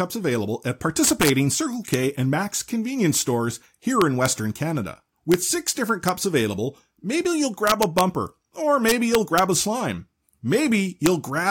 Cups available at participating Circle K and Mac's convenience stores here in Western Canada. With six different cups available, maybe you'll grab a bumper, or maybe you'll grab a slime. Maybe you'll grab